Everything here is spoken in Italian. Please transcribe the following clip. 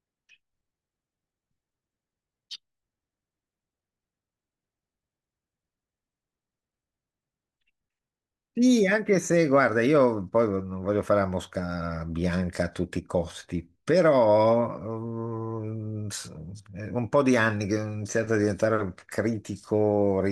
Sì, anche se, guarda, io poi non voglio fare la mosca bianca a tutti i costi, però ehm, s- è un po' di anni che ho iniziato a diventare critico